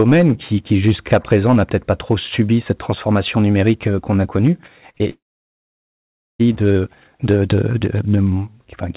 domaine qui, qui jusqu'à présent n'a peut-être pas trop subi cette transformation numérique euh, qu'on a connue. Et, de, de, de, qui,